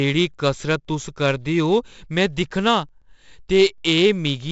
जेह्‌ड़ी कसरत तुस करदे ओ, में दिक्खनां ते एह् मिगी